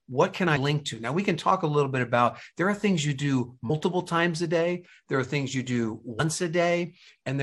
what can I link to? Now we can talk a little bit about there are things you do multiple times a day, there are things you do once a day, and